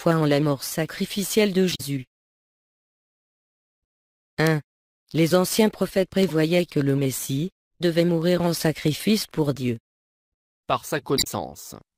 foi en la mort sacrificielle de Jésus. 1. Les anciens prophètes prévoyaient que le Messie devait mourir en sacrifice pour Dieu par sa connaissance.